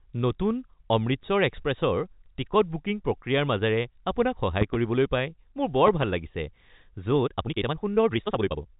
নতুন 'অমৃতসৰ এক্সপ্ৰেছ’-ৰ ticket booking প্ৰক্ৰিয়াৰ মাজেৰে আপোনাক সহায় কৰিবলৈ পাই মোৰ বৰ ভাল লাগিছে, য’ত আপুনি কেইটামান সুন্দৰ দৃশ্য চাবলৈ পাব।